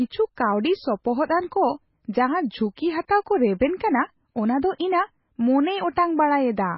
ᱠᱤᱪᱷᱩ ᱠᱟᱹᱣᱰᱤ ᱥᱚᱯᱚᱦᱚᱫᱼᱟᱱ ᱠᱚ ᱡᱟᱦᱟᱸ ᱡᱷᱩᱠᱤ ᱦᱟᱛᱟᱣ ᱠᱚ ᱨᱮᱵᱮᱱ ᱠᱟᱱᱟ ᱚᱱᱟᱫᱚ ᱤᱧᱟᱹᱜ ᱢᱚᱱᱮᱭ ᱚᱴᱟᱝ ᱵᱟᱲᱟᱭ ᱮᱫᱟ